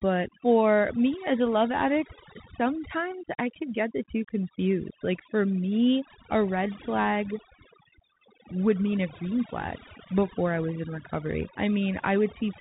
but for me as a love addict, sometimes I could get the two confused. Like for me, a red flag would mean a green flag before I was in recovery. I mean, I would see